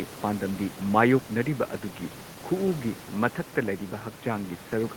ꯄꯥꯟꯗꯝꯗꯤ ꯃꯥꯢꯌꯣꯛꯅꯔꯤꯕ ꯑꯗꯨꯒꯤ ꯈꯨꯎꯒꯤ ꯃꯊꯛꯇ ꯂꯩꯔꯤꯕ ꯍꯛꯆꯥꯡꯒꯤ ꯁꯔꯨꯛ